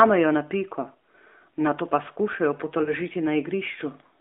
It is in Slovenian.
vzamejo na piko, nato pa skušajo potolažiti na igrišču.